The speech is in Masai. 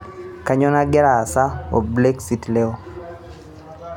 kainyio nagira aasa o blexit leo